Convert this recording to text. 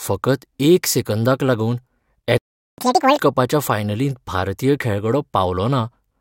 फकत एक सेकंदाक लागून ऍथलेटीक वर्ल्ड कपाच्या फायनलींत भारतीय खेळगडो पावलोना